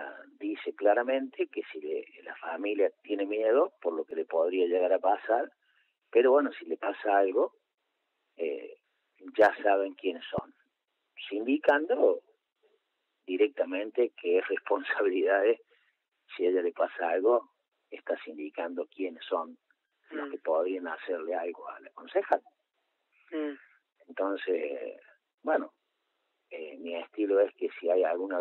dice claramente que si la familia tiene miedo por lo que le podría llegar a pasar pero bueno si le pasa algo ya saben quiénes son indicando directamente que es responsabilidades si a ella le pasa algo estás indicando quiénes son los que mm. podrían hacerle algo a la concejal mm. entonces bueno eh, mi estilo es que si hay alguna